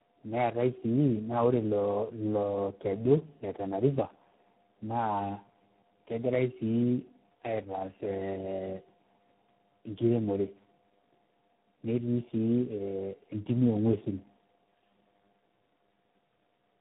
Naa ore ilokeju le Tana river, naa kegirai sii aitaa enkiremore netii sii entim oo ng'uesin.